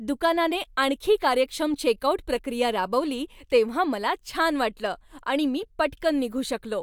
दुकानाने आणखी कार्यक्षम चेकआउट प्रक्रिया राबवली तेव्हा मला छान वाटलं आणि मी पटकन निघू शकलो.